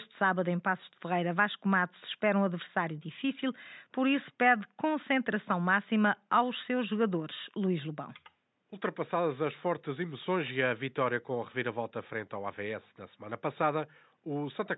este sábado em Passos de Ferreira. Vasco Matos espera um adversário difícil, por isso pede concentração máxima aos seus jogadores. Luís Lobão. Ultrapassadas as fortes emoções e a vitória com a reviravolta frente ao AVS na semana passada, o Santa